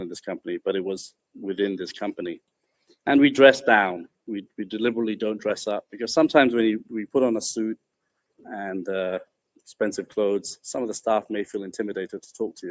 in this company, but it was within this company. And we dress down. We, we deliberately don't dress up because sometimes when you, we put on a suit and uh, expensive clothes, some of the staff may feel intimidated to talk to